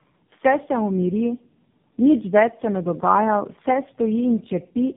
Vse se umiri, nič več se ne dogaja, vse stoji in čepi